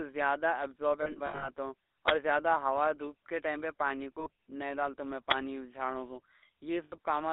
زیادہ ابسوربنٹ بناتا ہوں. یہ سب کاما